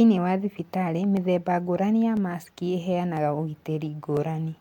Thĩinĩ wa thibitarĩ, mĩthemba ngũrani ya masiki ĩheanaga ũgitĩri ngũrani.